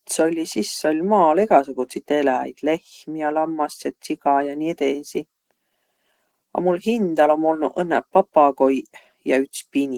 olli, sis oll' maal egäsugutsit eläjit, lehm ja lammas ja tsiga ja nii edesi. A mul hindäl om olnuq õnnõ papagoiq ja üts pini,